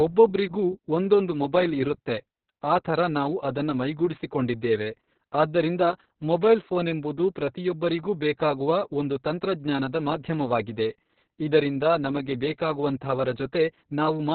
ಒಬ್ಬೊಬ್ರಿಗೂ ಒಂದೊಂದು ಮೊಬೈಲ್ ಇರುತ್ತೆ ಆ ಥರ ನಾವು ಅದನ್ನ ಮೈಗೂಡಿಸಿಕೊಂಡಿದ್ದೇವೆ ಆದ್ದರಿಂದ ಮೊಬೈಲ್ ಫೋನೆಂಬುದು ಪ್ರತಿಯೊಬ್ಬರಿಗೂ ಬೇಕಾಗುವ ಒಂದು ತಂತ್ರಜ್ಞಾನದ ಮಾಧ್ಯಮವಾಗಿದೆ ಇದರಿಂದ ನಮಗೆ ಬೇಕಾಗುವಂಥವರ ಜೊತೆ ನಾವು